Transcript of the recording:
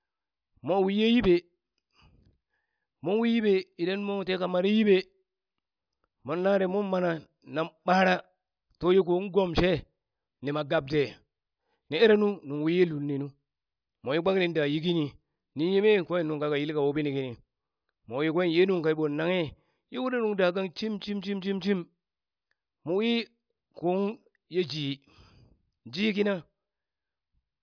mo wi ye yiɓe mon wi yiɓe idan mo teha mare yiɓe, mon lare mon mana nan ɓara to yekon gom she ni ma gab de ni erenu nung wiye lulni nu mowi kpaŋ ninda yikini nin yeme kwen nungka ka yila wubini kini mowi kwen ye nungka ɓon nanghe, ye ur nung da gang shim shim shim shim, mowi kong ye jii jii kina